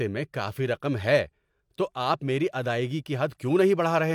میں کافی رقم ہے تو آپ میری ادائیگی کی حد کیوں نہیں بڑھا رہے